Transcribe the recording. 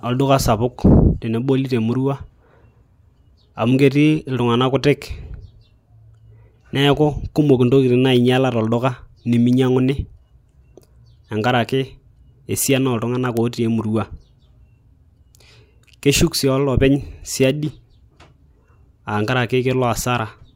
olduka sapuk teneboli temurua amu ketii iltung'anak kutik neeku kumok intokitin nainyiala tolduka nemeinyiang'uni tenkaraki esiana ooltung'anak ootii emurua keshuk sii olopeny siadi aangaraki kelo hasara